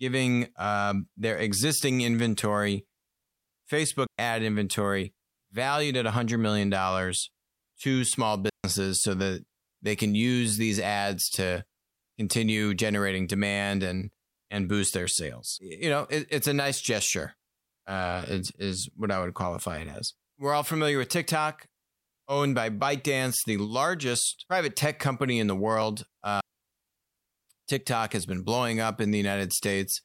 giving um, their existing inventory, Facebook ad inventory, valued at $100 million to small businesses so that they can use these ads to continue generating demand and, and boost their sales. You know, it, it's a nice gesture, uh, is, is what I would qualify it as. We're all familiar with TikTok owned by ByteDance, the largest private tech company in the world. Um, TikTok has been blowing up in the United States.